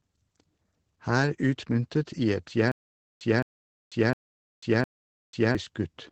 Her utmyntet i et jordisk gutt.